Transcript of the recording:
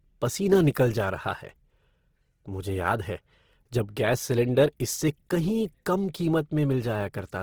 पसीना निकल जा रहा है। मुझे याद है जब गैस सिलेंडर इससे कहीं कम कीमत में मिल जाया करता